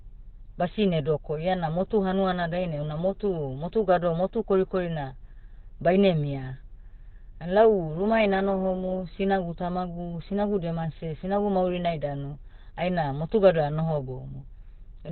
Basine doko iana motu hanuana dainai una motu- motu gado motu korikori na, baine mia. Ah lau, rumai nanohomu sinagu tamagu sinagu demase sinagu maurinai danu, aina motu gadoa anohoboumu. O